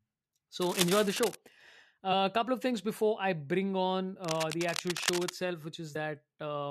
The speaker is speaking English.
So enjoy the show. A uh, couple of things before I bring on uh, the actual show itself, which is that um,